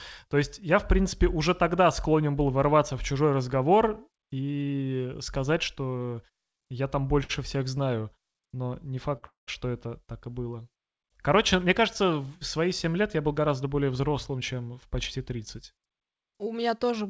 То есть я, в принципе, уже тогда склонен был ворваться в чужой разговор и сказать, что я там больше всех знаю. Но не факт, что это так и было. Короче, мне кажется, в свои 7 лет я был гораздо более взрослым, чем в почти 30. У меня тоже